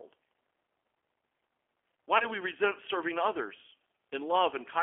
Why do we resent serving others in love and